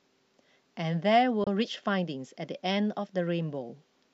and there were rich findings at the end of the rainbow